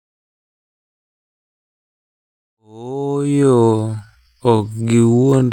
Ooyo, ok giwuond